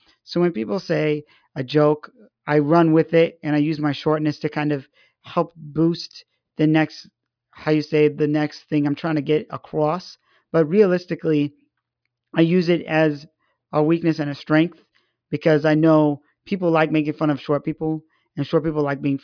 So when people say a joke I run with it and I use my shortness to kind of help boost the next, how you say, the next thing I'm trying to get across. But realistically, I use it as a weakness and a strength because I know people like making fun of short people and short people like being